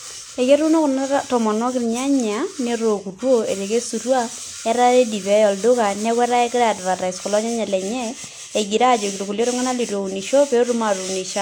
Eketuuno kuna tomonok ilnyanya netookutuo etekesutua etaa keji pee eyai olduka neeku etaa kegirai ai advertise kulo nyanya lenye egira aajoki kulie tung'anak litu eunisho pee etum aatuunisho